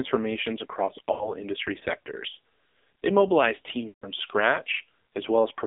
transformations across industry sectors. They mobilize teams from scratch, as well as